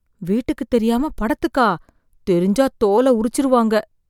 வீட்டுக்குத் தெரியாம படத்துக்கா, தெரிஞ்சா தோல உரிச்சுருவாங்க.